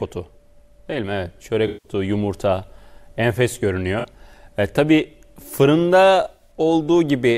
otu değil mi? Evet, çörek otu, yumurta enfes görünüyor. E, tabii fırında olduğu gibi